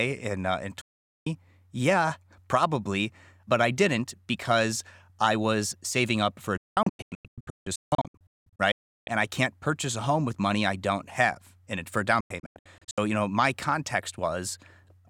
in uh, in 2020? Yeah, probably, but I didn't because I was saving up for a down payment to purchase a home right? And I can't purchase a home with money I don't have in it for a down payment. So, you know, my context was